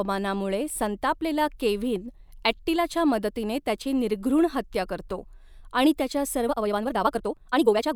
अपमानामुळे संतापलेला केव्हिन ॲट्टिलाच्या मदतीने त्याची निर्घृण हत्या करतो आणि त्याच्या सर्व अवयवांवर दावा करतो आणि गोव्याच्या